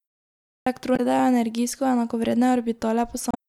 Elektroni zasedejo energijsko enakovredne orbitale